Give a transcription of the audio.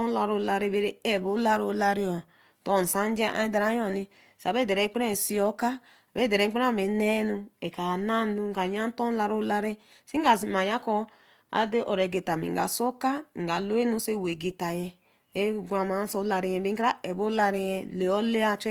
olariolari be ɛbo olari-ɛh otor nsa nji-ah dere yorɛh sa be derivre kpara ɛsi oka sa be dere rekpera be ɛnaa nu ka naanu kga ya ntoh olari olari sa ma kɔ̃ ade o'ro gita nga si oka nga loi enu so ero gita yee re baama so lari be gra ebo olri laiolai we ka chu